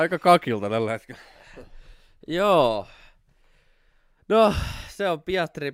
aika kakilta tällä hetkellä. Joo. No, se on Piastri,